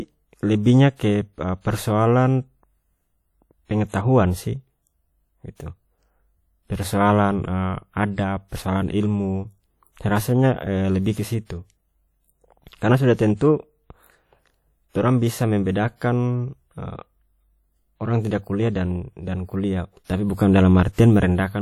lebihnya ke persoalan pengetahuan sih itu persoalan adab persoalan ilmu saya rasanya lebih kesitu karena sudah tentu torang bisa membedakan orang tidak kuliah dan- dan kuliah tapi bukan dalam artian merendahkan